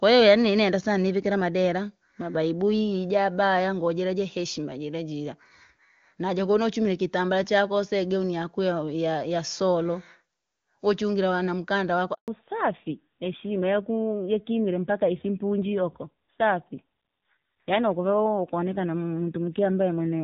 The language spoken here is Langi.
Kwahiyo yani ni nenda sana nivikire madera, mabaibui, ije abaya ngoo jira jaheshima jira jira. Naja kono chumire kitambala chako woseya gauni yaku ya- ya- yasolo, wochungire wanakanda waku, au safi! Heshima yakuu yakimire mpaka isimpunji uko safi, yaani ukuvaoo ukonekana mu- muntu muki ambaye mwene,